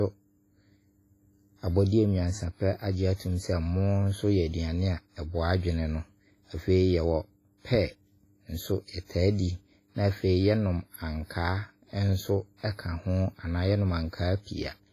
abɔdeɛ nyansa pɛ agye atom sɛ, ɛmo nso yɛ aduane a ɛboa adwene no. Afei yɛwɔ 'pear' nso, yɛtaa di a, afei nso yɛnom ankaa nso ɛka ho anaa yɛnom ankaa pii.